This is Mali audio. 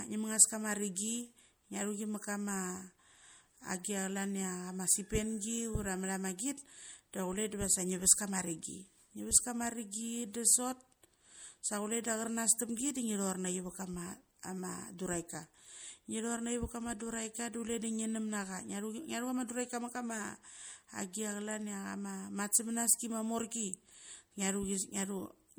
nge mangas kama rengi ngiachugi mit mkama agia chlan chia ma sepengi ura macha magth da chule vada sek nge vas kama rengi nge vas kama ringi de sot sa kule achirnas timgi de nge rornachi vekama duraika. Nge ronnachi va kama duraika da chule de nge. Nem nacha ngiachu ama duraik mit kama achgia chlan chai chama matgemanaski ma morki ngiachu